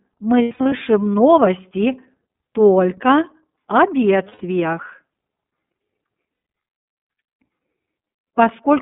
мы слышим новости только о бедствиях. Поскольку